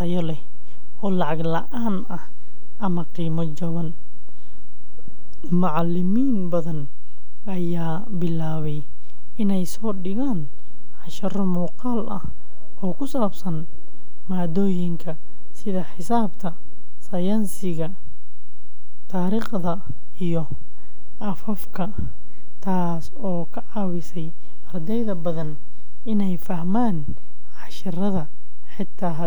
tayo leh oo lacag laan ama qima jawan macalimin badan aya bilawe inay sodigan cashara muqaal aah oo kusabsan maa doyinka sitha hisabta, sayansiga, tariqda iyo afafka taas oo kacawise ardeyda badan inay fahman casharada